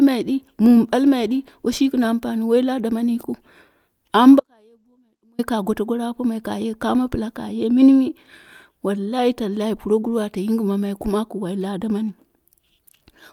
balmai di, mumi ɓalmai ɗi woshi gin ampaniu woi lada mani yikiu, amma ka goto goro apomai kaye kamo pla kaye minmi walahi tallahi puroguru ate yingima mai kuma aku wai lada mani.